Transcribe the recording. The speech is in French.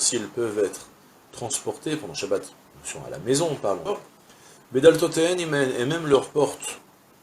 peuvent être transportés pendant Shabbat, sur à la maison on parle, on dehors. imen et même leur porte